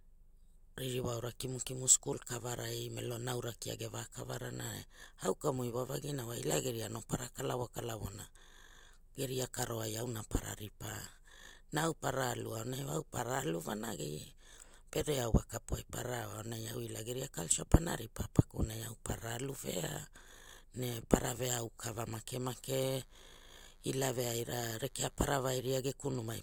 Ririwa aura kimukimu skul kavarai melo naura kia ge vakoava rana eh aukamu iwavagina wa ila gerial anopara kalavo kalavo na gerial karoai auna para ripa na au para alu aunai wa au para alu vanagi pere au wa kapuai para ao aunai au ila geria culture pana ripa pakunai au para alu veano a para veaukava makemake ila veaira rekea para vairia geku numai